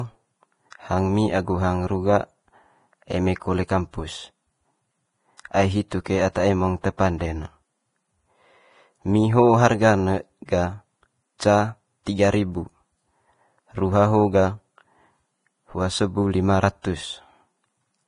hang mi agu hang rugha eme kole kampus, ai hitu ke ata emong te pande ne. Mi ho harga'n ne ga ca tiga ribu, ruha ho ga hua sebu lima ratus.